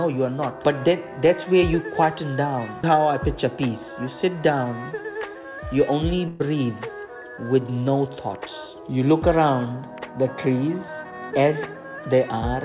no, you are not. But that that's where you quieten down. How I picture peace. You sit down you only breathe with no thoughts. You look around the trees as they are.